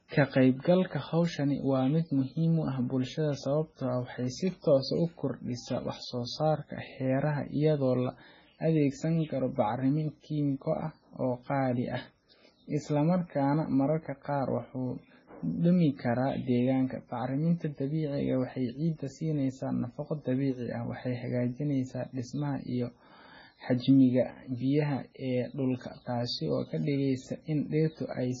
Ka qaybgalka hawshan waa mid muhiim u ah bulshada sababtoo ah waxay si toos ah u kordhisaa wax-soo-saarka beeraha, iyadoo aan la adeegsan bacrimo kiimiko ah oo qaali ah, isla markaana mararka qaar wax u dhimi kara deegaanka. Bacriminta dabiiciga ah waxay ciidda siinaysaa nafaqo dabiici ah, waxayna hagaajisaa dhismaha iyo xajmiga biyaha ee dhulka, taasoo ka dhigaysa in dhirta ay si